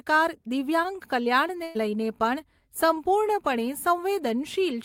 સરકાર દિવ્યાંગ કલ્યાણને લઈને પણ સંપૂર્ણપણે સંવેદનશીલ